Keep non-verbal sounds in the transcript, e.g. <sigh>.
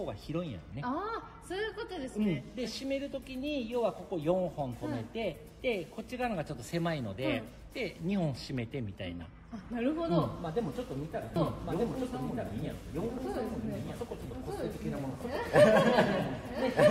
が広いんやろねああそういうことですね、うん、で締めるときに要はここ4本止めて、はい、でこっち側のがちょっと狭いので、で2本締めてみたいな、なるほど、うん、まあでもちょっと見たらね4本3本でもいいやろうけどねそうですね、まあ、そこちょっとコスト的なものかもしれない <laughs> ね